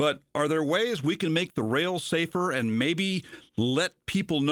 But are there ways we can make the rail safer and maybe let people